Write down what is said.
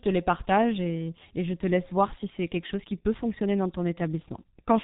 te les partage et, je te laisse voir si c'est quelque chose qui peut fonctionner dans ton établissement. Quand je